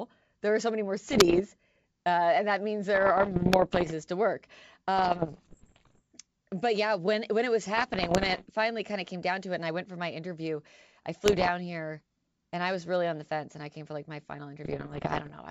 there are so many more cities, uh, and that means there are more places to work. Um, but yeah, when when it was happening, when it finally kind of came down to it, and I went for my interview, I flew down here, and I was really on the fence, and I came for like my final interview, and I'm like, I don't know,